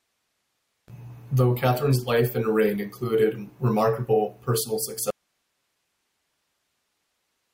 Though Catherine's life and reign included remarkable personal successes,